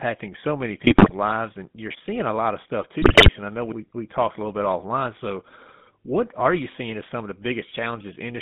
impacting so many people's lives, and you're seeing a lot of stuff too, Jason. I know we, we talked a little bit offline, so what are you seeing as some of the biggest challenges industry